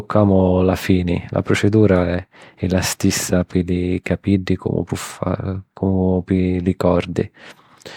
bluccamu la fini. La procidura è la stissa pi li capiddi.